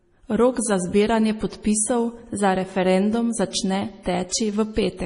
Rok za zbiranje podpisov za referendum začne teči v petek.